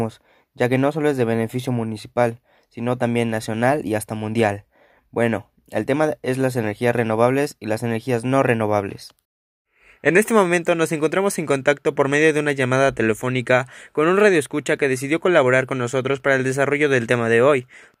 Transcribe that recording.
ya que no solo es de beneficio municipal, sino también nacional y hasta mundial. Bueno, el tema es las energías renovables y las energías no renovables. En este momento nos encontramos en contacto por medio de una llamada telefónica con un radioescucha que decidió colaborar con nosotros para el desarrollo del tema de hoy.